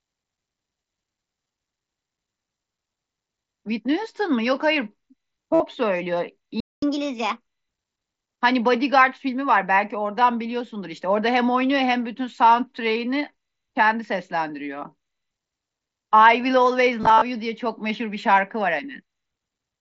Whitney Houston mı? Yok hayır. Pop söylüyor İngilizce. Hani Bodyguard filmi var belki oradan biliyorsundur işte. Orada hem oynuyor hem bütün soundtrack'ini kendi seslendiriyor. I Will Always Love You diye çok meşhur bir şarkı var hani.